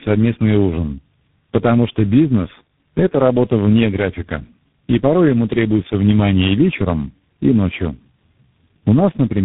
совместный ужин, потому что бизнес – это работа вне графика, и порой ему требуется внимание и вечером, и ночью. У нас, например,